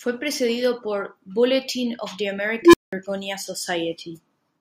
Fue precedido por "Bulletin of the American Begonia Society"